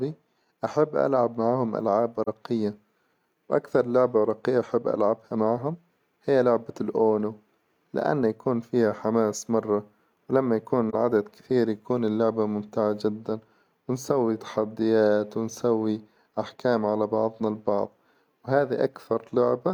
أحب ألعب معهم ألعاب ورقية، وأكثر لعبة ورقية أحب ألعبها معهم هي لعبة الأونو لأن يكون فيها حماس مرة، ولما يكون العدد كثير يكون اللعبة ممتعة جدا، ونسوي تحديات ونسوي أحكام على بعظنا البعظ، وهذه أكثر لعبة